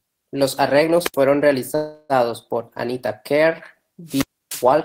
Los arreglos fueron realizados por Anita Kerr,